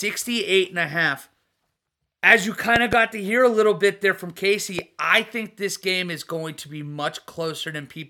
68 and a half. As you kind of got to hear a little bit there from Casey, I think this game is going to be much closer than people